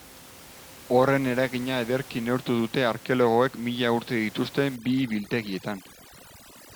Horren eragina ederki neurtu dute arkeologoek mila urte dituzten bihi-biltegietan.